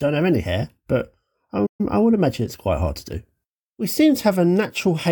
have any hair, but um, I would imagine it's quite hard to do. We seem to have a natural hate